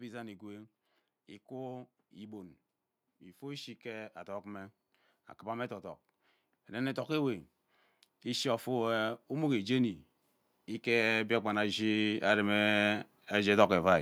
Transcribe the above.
izan igwee ikwuuu igbou ishike adog me akuva me edodog eden eduk ewe ishi ofee umuke jeni ishee efia unen Biakpen ashin eduk evai